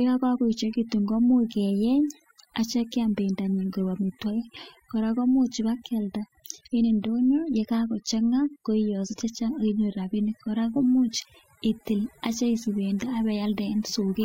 yon kagoechegitun koimuch keyeny ak kityo kyam bendonyin koik amitwogik. Kora koimuch ibakyalda en ndonyo ye kago chang'a koiyoso chechang ak inyoru rabinik. Kora koimuch itil ak itya isich bendo ak ibeialde en soget